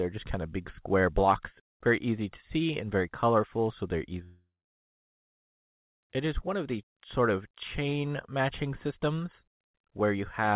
they're just kind of big square blocks. Very easy to see and very colorful, so they're easily It is one of the sort of chain matching systems where you have